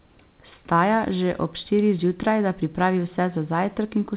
Vstaja že ob štirih zjutraj, da pripravi vse za zajtrk in